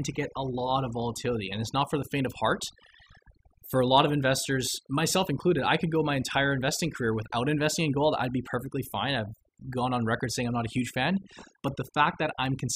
to get a lot of volatility. And it's not for the faint of heart for a lot of investors, myself included, I could go my entire investing career without investing in gold. I'd be perfectly fine. I've gone on record saying I'm not a huge fan, but the fact that I'm